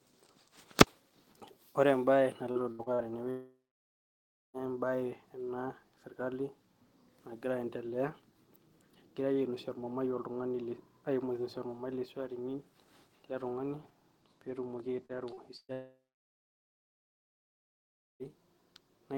Ore embaye naloito dukuya tenewueji naa embaye ena esirkali nagira aendelea egiray ainosie ormumai oltung'ani, ainosie ormumai le swearing in ele tung'ani peetumoki aiteru esiai naa ina